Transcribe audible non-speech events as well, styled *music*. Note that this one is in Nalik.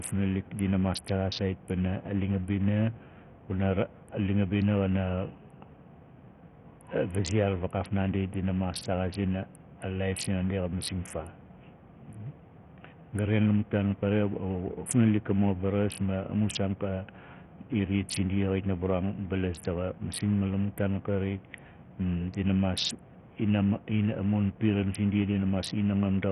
funalik kuna dina maas texaas saait pana a ling a bina kuna a ling a bina xana a variaar vakaaf naandi. Dina maas texaasin a laaif sinaandi xa masing faa ga nen a mu taan a kari a *hesitation* a funalik ka mo varas. Mu saan ka iriyat sindia xait na buraang balas daxa masing ma la mut taan kari *hesitation* dina maas inam inam a mun piran sindia dina maas mangam